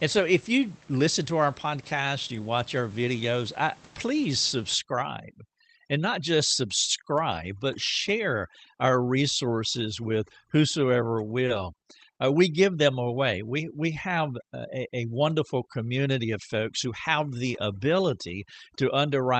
And so, if you listen to our podcast, you watch our videos, I please subscribe and not just subscribe, but share our resources with whosoever will. Uh, we give them away. We, we have a, a wonderful community of folks who have the ability to underwrite our